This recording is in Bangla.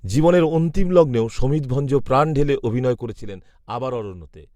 জীবনের অন্তিম লগ্নেও শমিত ভঞ্জ প্রাণ ঢেলে অভিনয় করেছিলেন আবার অরণ্যতে